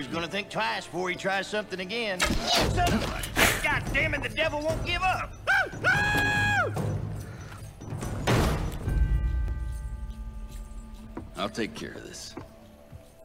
gonna think twice before he tries something again. Son God damn it, the devil won't give up! I'll take care of this.